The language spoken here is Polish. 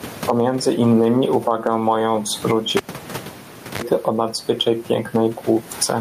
"Pomiędzy innymi uwagę moją zwrócił kobiety o nadzwyczaj pięknej główce."